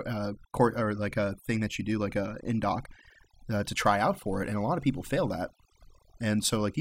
uh, court or like a thing that you do, like a doc uh, to try out for it. And a lot of people fail that. And so like these